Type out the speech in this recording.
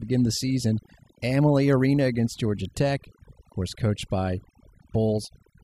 begin the season Amalie Arena against Georgia Tech, of course, coached by Bulls